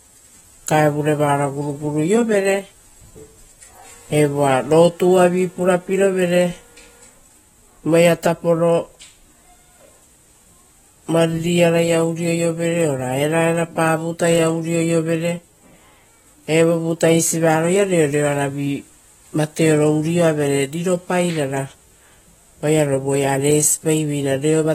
ora guruguruiovere, evoa rotuavi purapirovere. Voea taporo variri-arai urioiovere ora eraerapa vutaia urioiovere. Evo vuta isivaroi uva reoreoaravi vateoro urioavere riropairara voea oea resipaiveira reo